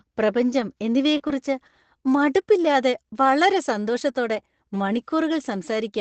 പ്രപഞ്ചം എന്നിവയെക്കുറിച്ച് മടുപ്പില്ലാതെ വളരെ സന്തോഷത്തോടെ മണിക്കൂറുകൾ സംസാരിക്കാൻ